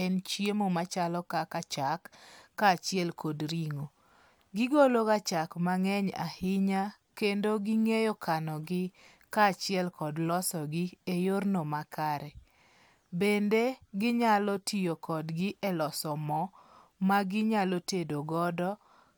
en chiemo machalo kaka chak kaachiel kod ring'o. Gigologa chak mang'eny ahinya kendo ging'eyo kanogi kaachiel kod loso gi eyorno makare. Bende ginyalo tiyo kodgi e loso mo maginyalo tedo godo